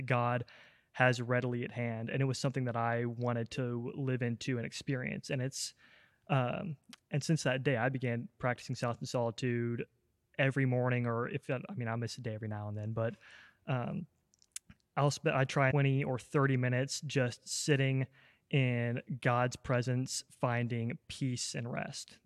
God has readily at hand. And it was something that I wanted to live into and experience. And it's um, and since that day, I began practicing silence and Solitude every morning, or if I mean I miss a day every now and then, but um, I'll spend I try twenty or thirty minutes just sitting in God's presence, finding peace and rest